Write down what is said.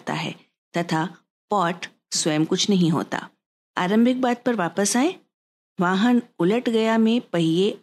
जाता है तथा पॉट स्वयं कुछ नहीं होता आरंभिक बात पर वापस आए वाहन उलट गया में पहिए